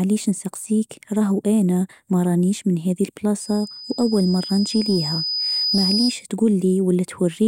معليش نسقسيك راهو أنا مرانيش من هذه البلاصه وأول مره نجي ليها. معليش تجولي ولا توريلي